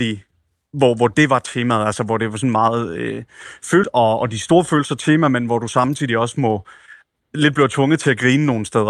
hvor, hvor det var temaet, altså hvor det var sådan meget øh, følelsesladet og, og de store følelser tema, men hvor du samtidig også må lidt blive tvunget til at grine nogle steder,